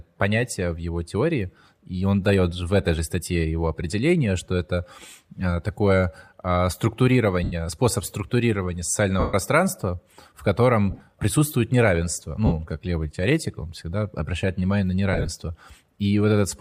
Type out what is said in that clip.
понятие в его теории — и он дает в этой же статье его определение, что это э, такое а, структурирование, способ структурирования социального пространства, в котором присутствует неравенство. Ну, как левый теоретик, он всегда обращает внимание на неравенство. И вот этот